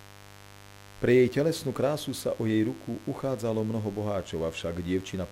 Pre jej telesnú krásu sa o jej ruku uchádzalo mnoho boháčov, avšak dievčina